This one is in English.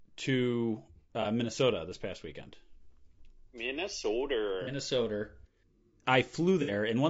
to uh, Minnesota this past weekend. Minnesota. Minnesota. I flew there, and one